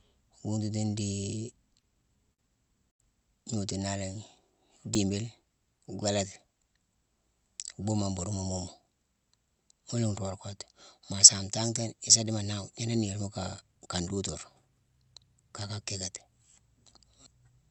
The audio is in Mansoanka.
wonghtutine dii idiibile, gwélati, bhuumo mbur mu muumu. Ghuna nroo nruu kottu. Maa saame tanghtana, issa dhimo naawu gnééné niirma ka nduutur, kaaka kiikati.